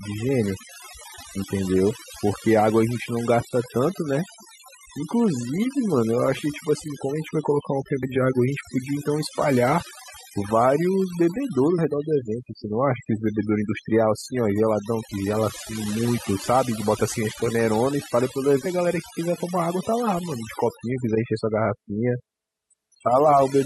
de gênio, entendeu? Porque água a gente não gasta tanto, né? Inclusive, mano, eu achei, tipo assim, como a gente vai colocar um open bar de água, a gente podia então espalhar vários bebedouros redor do evento. Você não acha aqueles bebedouro industrial assim, ó, geladão, que gela assim muito, sabe? De Bota assim as torneironas, espalha pelo evento e a galera que quiser tomar água tá lá, mano, de copinho, quiser encher sua garrafinha, tá lá o